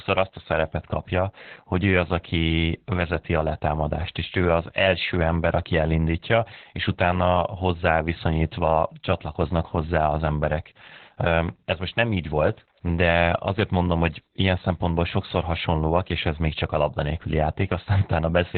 azt a szerepet kapja, hogy ő az, aki vezeti a letámadást, és ő az első ember, aki elindítja, és utána hozzá viszonyítva csatlakoznak hozzá az emberek. Ez most nem így volt, de azért mondom, hogy ilyen szempontból sokszor hasonlóak, és ez még csak a labda nélküli játék, aztán utána beszélünk